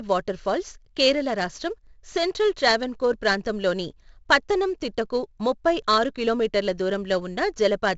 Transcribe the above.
Water falls Kerala రాష్ట్రం, central Travancore ప్రాంతంలోని పత్తనంతిట్టకు ముప్పై ఆరు కిలోమీటర్ల దూరంలో ఉన్న జలపాతాలు.